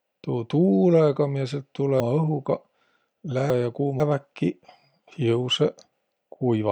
tuu tuulõga, miä säält tulõ ja kuuma õhugaq lääväkiq hiusõq kuivas.